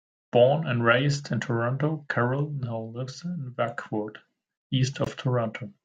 Born and raised in Toronto, Carol now lives in Warkworth, east of Toronto.